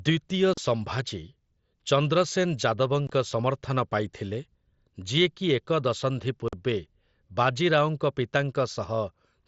ଦ୍ୱିତୀୟ ସମ୍ଭାଜୀ, ଚନ୍ଦ୍ରସେନ୍ ଯାଦବଙ୍କ ସମର୍ଥନ ପାଇଥିଲେ, ଯିଏକି ଏକ ଦଶନ୍ଧି ପୂର୍ବେ ବାଜି ରାଓଙ୍କ ପିତାଙ୍କ ସହ